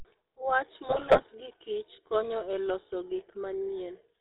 Wach molos gi Kich konyo e loso gik manyien.